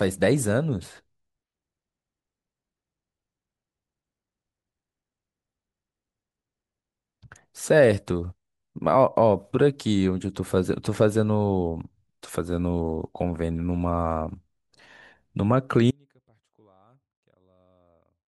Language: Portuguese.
faz 10 anos? Certo. Mas, Ó, ó, por aqui onde eu tô fazendo, eu tô fazendo, tô fazendo convênio numa numa clínica